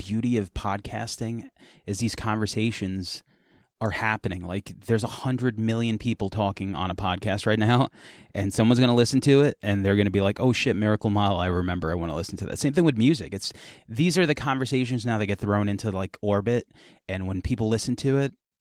beauty of podcasting is these conversations are happening. Like there's a hundred million people talking on a podcast right now, and someone's going to listen to it, and they're going to be like, "Oh shit, Miracle Mile! I remember. I want to listen to that." Same thing with music. It's these are the conversations now that get thrown into like orbit, and when people listen to it,